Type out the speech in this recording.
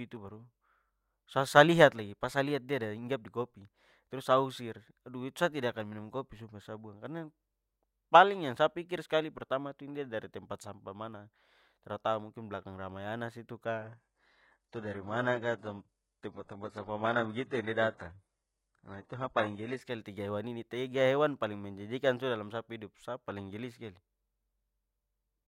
itu baru sa sa- lihat lagi pas sa lihat dia ada hinggap di kopi. Trus sa usir. Aduh, itu sa tidak akan minum kopi sumpah! Sa buang! Karna paling yang sa pikir skali pertama tu ini de dari tempat sampah mana? Tra tau mungkin belakang ramayana situ kah atau dari mana tempat-tempat sampah mana begitu yang de datang. Nah, itu sa paling geli skali! Tiga hewan ini tiga hewan- paling menjijikkan sudah dalam sa pu hidup. Sa paling geli skali!